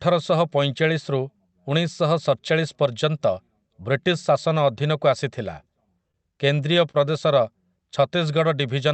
ଅଠରଶହପଇଁଚାଳିଶ ରୁ ଉଣେଇଶଶହସତଚାଳିଶ ପର୍ଯ୍ୟନ୍ତ ବ୍ରିଟିଶ ଶାସନ ଅଧୀନକୁ ଆସିଥିଲା, କେନ୍ଦ୍ରୀୟ ପ୍ରଦେଶର ଛତିଶଗଡ଼ ଡିଭିଜନ